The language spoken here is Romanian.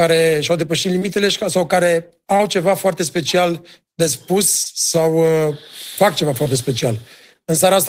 care și-au depășit limitele sau care au ceva foarte special de spus sau uh, fac ceva foarte special. În seara asta